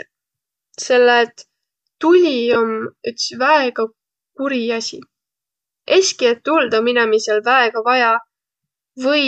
selle et tuli om üts väega kuri asi. Es'ki, et tuld om inemisel väega vaja, või